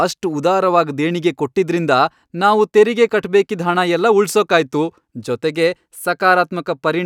ಅಷ್ಟ್ ಉದಾರವಾಗ್ ದೇಣಿಗೆ ಕೊಟ್ಟಿದ್ರಿಂದ, ನಾವು ತೆರಿಗೆ ಕಟ್ಬೇಕಿದ್ ಹಣ ಎಲ್ಲ ಉಳ್ಸೋಕಾಯ್ತು, ಜೊತೆಗೆ ಸಕಾರಾತ್ಮಕ